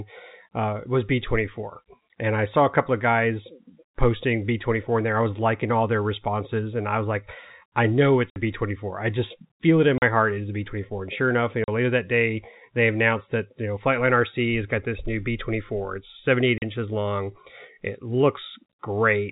uh, was B twenty four, and I saw a couple of guys posting B twenty four in there. I was liking all their responses, and I was like, I know it's a B24. I just feel it in my heart. It is a B24. And sure enough, you know, later that day, they announced that, you know, Flightline RC has got this new B24. It's 78 inches long. It looks great.